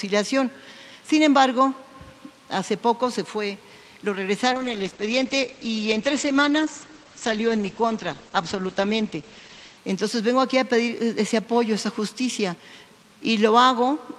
Conciliación. Sin embargo, hace poco se fue, lo regresaron el expediente y en tres semanas salió en mi contra, absolutamente. Entonces vengo aquí a pedir ese apoyo, esa justicia, y lo hago